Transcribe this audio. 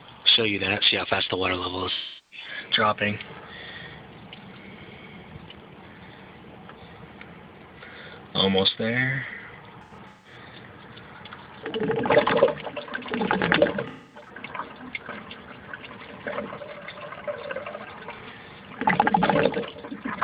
show you that, see how fast the water level is dropping. Almost there.